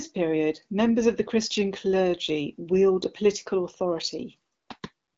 this period, members of the Christian clergy wield political authority.